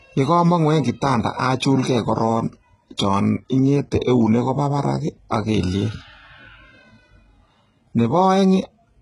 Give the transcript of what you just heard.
ye komong'u en kitanda achulge korong chon ing'ete eunek koba barak ak kelyek, nebo oeng